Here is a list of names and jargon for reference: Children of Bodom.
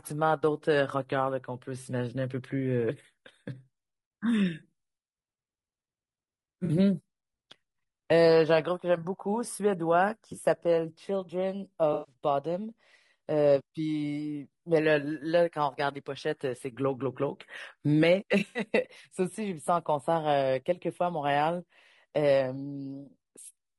comparativement à d'autres euh, rockers là, qu'on peut s'imaginer un peu plus. euh. Mhm. Euh, j'ai un groupe que j'aime beaucoup, suédois, qui s'appelle Children of Bodom. Euh, puis, mais là, là, quand on regarde les pochettes, euh, c'est glauque, glauque, glauque. Mais ça aussi, j'ai vu ça en concert euh, quelques fois à Montréal. Euh, c-